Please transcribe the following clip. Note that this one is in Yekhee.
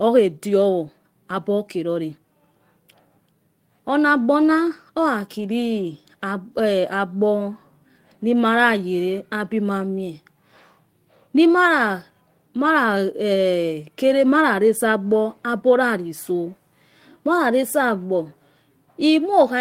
wo. abuleloli. ona. agbena okhakili ogbonimalayele abimemue. nimali nimale use agbor abugali so. wayelesa. agbor. imo.